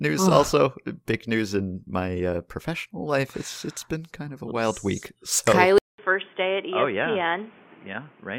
news. Oh. Also, big news in my uh, professional life. It's it's been kind of a wild week. So. Kylie's first day at ESPN. Oh, yeah. yeah, right.